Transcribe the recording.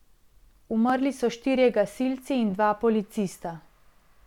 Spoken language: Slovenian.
Umrli so štirje gasilci in dva policista.